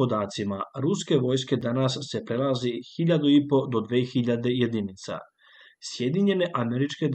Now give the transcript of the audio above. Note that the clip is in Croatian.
podacima ruske vojske danas se prelazi 1500 do 2000 jedinica. Sjedinjene američke